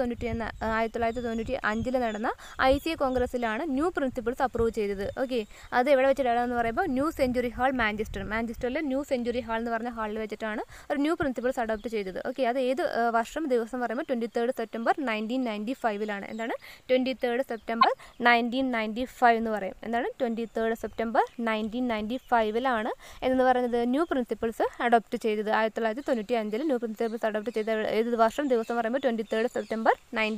തൊണ്ണൂറ്റി ആയിരത്തി തൊള്ളായിരത്തി തൊണ്ണൂറ്റി അഞ്ചിൽ നടന്ന ഐ സി എ കോൺഗ്രസിലാണ് ന്യൂ പ്രിൻസിപ്പിൾസ് അപ്രൂവ് ചെയ്തത് ഓക്കെ അത് എവിടെ വെച്ചിട്ടാണ് എന്ന് പറയുമ്പോൾ ന്യൂ സെഞ്ചുറി ഹാൾ മാഞ്ചസ്റ്റർ മാഞ്ചസ്റ്ററിലെ ന്യൂ സെഞ്ചുറി ഹാൾ എന്ന് പറഞ്ഞ ഹാളിൽ വെച്ചിട്ടാണ് ഒരു ന്യൂ പ്രിൻസിപ്പിൾസ് അഡോപ്റ്റ് ചെയ്തത് ഓക്കെ അത് ഏത് വർഷം ദിവസം പറയുമ്പോൾ twenty third September nineteen ninety ഫൈവിലാണ് എന്താണ് twenty third September nineteen ninety five എന്ന് പറയുന്നത് പറയും എന്താണ് twenty third September nineteen ninety ഫൈവിലാണ് എന്ന് പറയുന്നത് ന്യൂ പ്രിൻസിപ്പിൾസ് അഡോപ്റ്റ് ചെയ്തത് ആയിരത്തി തൊള്ളായിരത്തി തൊണ്ണൂറ്റി അഞ്ചിൽ ന്യൂ പ്രിൻസിപ്പിൾസ് അഡോപ്റ്റ് ചെയ്ത ഏത് വർഷം ദിവസം പറയുമ്പോൾ ട്വൻറ്റി തേർഡ് സെപ്റ്റംബർ നയൻറ്റീൻ